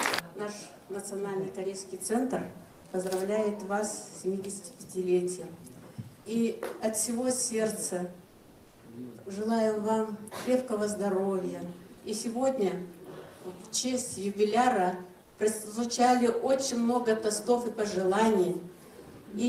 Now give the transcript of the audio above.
Наш национальный корейский центр – поздравляет вас с 75-летием. И от всего сердца желаю вам крепкого здоровья. И сегодня в честь юбиляра прозвучали очень много тостов и пожеланий.